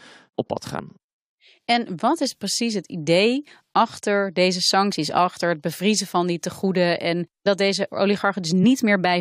op pad gaan. En wat is precies het idee achter deze sancties, achter het bevriezen van die tegoeden en dat deze oligarchen dus niet meer bij